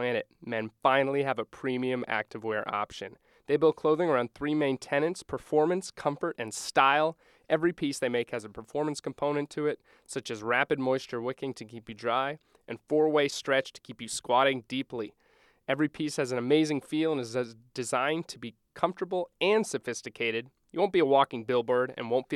planet. Men finally have a premium activewear option. They build clothing around three main tenets performance, comfort, and style. Every piece they make has a performance component to it, such as rapid moisture wicking to keep you dry, and four way stretch to keep you squatting deeply. Every piece has an amazing feel and is designed to be comfortable and sophisticated you won't be a walking billboard and won't feel